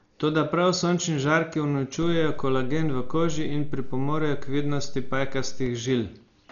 Toda prav sončni žarki uničujejo kolagen v koži in pripomorejo k vidnosti pajkastih žil.